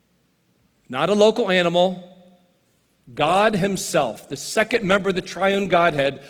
Not a local animal, God Himself, the second member of the triune Godhead,